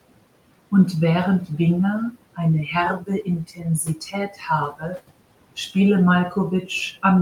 Und während Winger eine "„herbe Intensität“" habe, spiele Malkovich